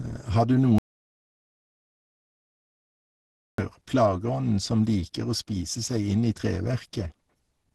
Har du noen hestemaur, plageånden som liker å spise seg inn i treverket?